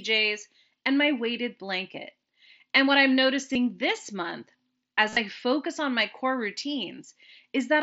PJs, and my weighted blanket. And what I'm noticing this month, as I focus on my core routines, is that